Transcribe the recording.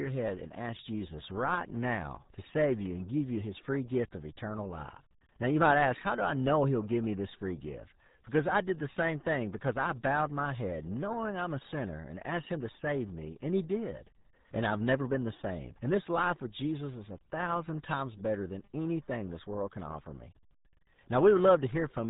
head and ask Jesus right now to save you and give you his free gift of eternal life. Now, you might ask, how do I know he'll give me this free gift? Because I did the same thing because I bowed my head knowing I'm a sinner and asked him to save me, and he did and I've never been the same. And this life with Jesus is a thousand times better than anything this world can offer me. Now, we would love to hear from